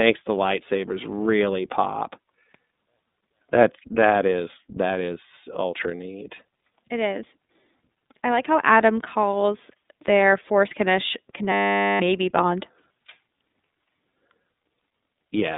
makes the lightsabers really pop. That's that is that is ultra neat. It is. I like how Adam calls their force connection maybe bond. Yeah